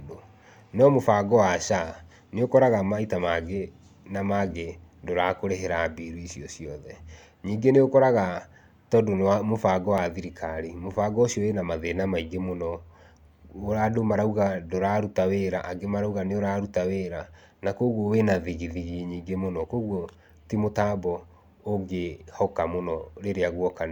No mũbango wa SHA nĩũkoraga maita mangĩ na mangĩ ndũrakũrĩhĩra mbiru icio ciothe. Ningĩ nĩũkoraga tondũ nĩ mũbango wa thirikari, mũbango ũcio wĩna mathĩna maĩngĩ mũno, ona andũ marauga ndũraruta wĩra, angĩ marauga nĩũraruta wĩra na kogwo wĩna thigi thigi nyingĩ mũno, kogwo ti mũbango ũngĩhoka mũno rĩrĩa guoka